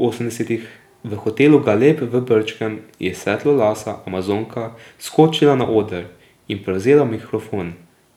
osemdesetih v hotelu Galeb v Brčkem je svetlolasa amazonka skočila na oder in prevzela mikrofon